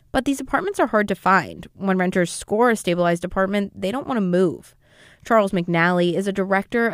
But these apartments are hard to find. When renters score a stabilized apartment, they don't want to move. Charles McNally is a director